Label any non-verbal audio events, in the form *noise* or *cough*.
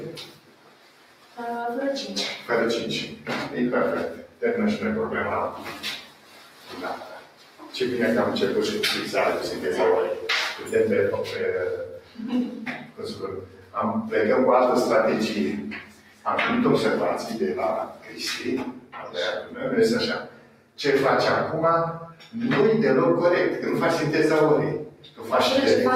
Uh, fără 5. Fără 5. E perfect. Termină și noi problema da. Ce bine că am început și cu fixarea să sinteza orii. Putem pe, pe *laughs* am plecat cu altă strategie. Am primit observații de la Cristi, al băiatul meu, este așa. Ce faci acum nu e deloc corect, că nu faci sinteza orei. Că faci Când